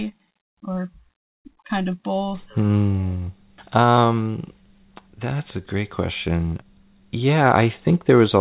or kind of both? Hmm. Um, that's a great question. Yeah, I think there was a